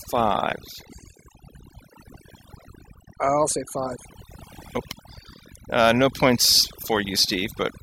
five? I'll say five. Nope. Uh, no points for you, Steve, but